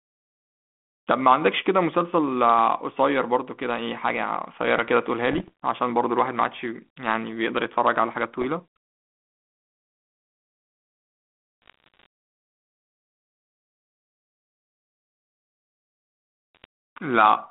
طب ما عندكش كده مسلسل آه، قصير برضو كده اي حاجه قصيره كده تقولها لي عشان برضو الواحد ما عادش يعني بيقدر يتفرج على حاجات طويله لا